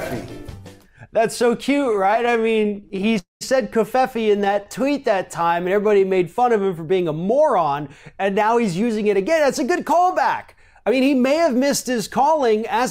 That's so cute, right? I mean, he said Covfefe in that tweet that time, and everybody made fun of him for being a moron, and now he's using it again. That's a good callback. I mean, he may have missed his calling as